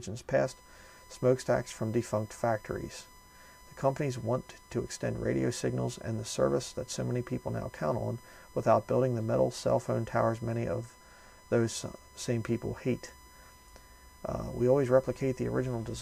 region's past, smokestacks from defunct factories. The companies want to extend radio signals and the service that so many people now count on without building the metal cell phone towers many of those uh, same people hate. Uh, we always replicate the original